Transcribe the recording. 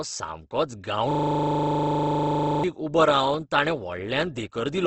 सामकोच गांवढळ. कुशीक उबो रावन ताणें व्हडल्यान धेंकर दिलो.